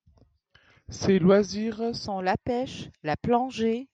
Ses loisirs sont la pêche, la plongée,